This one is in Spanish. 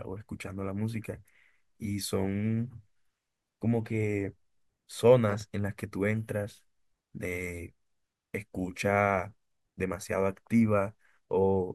o escuchando la música y son como que zonas en las que tú entras de escucha demasiado activa o